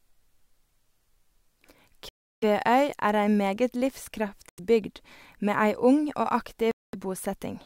Kveøy er ei meget livskraftig bygd med ei ung og aktiv bosetting.